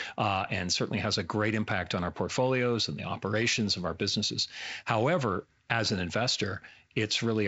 uh, and certainly has a great impact on our portfolios and the operations of our businesses. However, as an investor, it's really